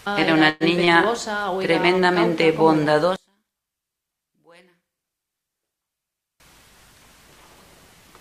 Ah, era, una niña tremendamente bondadosa, buena.